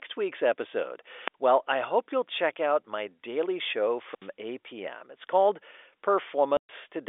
week's episode? Well, I hope you'll check out my daily show from APM. It's called Performance